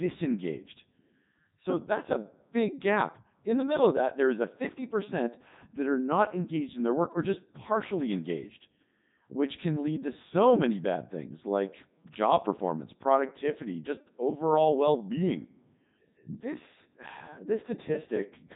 disengaged. So that's a big gap. In the middle of that, there is a 50% that are not engaged in their work or just partially engaged, which can lead to so many bad things like job performance, productivity, just overall well-being. This this statistic